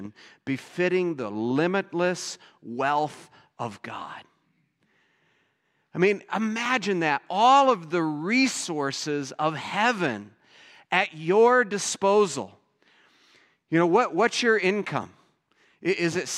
befitting the limitless wealth of God. I mean, imagine that. All of the resources of heaven at your disposal. You know, what, what's your income? Is it